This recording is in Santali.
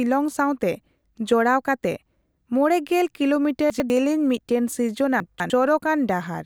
ᱥᱤᱞᱚᱝ ᱥᱟᱸᱣᱛᱮ ᱡᱚᱲᱟᱣ ᱠᱟᱛᱮ ᱕᱐ ᱠᱤᱞᱳᱢᱤᱴᱟᱨ ᱡᱮᱞᱮᱧ ᱢᱤᱫᱴᱟᱝ ᱥᱤᱨᱡᱚᱱᱟᱱ ᱪᱚᱨᱚᱠ ᱟᱱ ᱰᱟᱦᱟᱨ ᱾